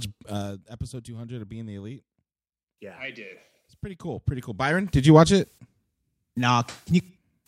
uh, episode two hundred of Being the Elite? Yeah, I did. It's pretty cool. Pretty cool. Byron, did you watch it? No. Nah, you-